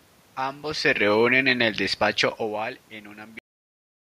Ambos se reúnen en el Despacho Oval en un ambiente tenso.